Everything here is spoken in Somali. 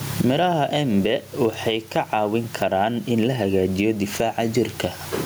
Miraha embe waxay ka caawin karaan in la hagaajiyo difaaca jirka.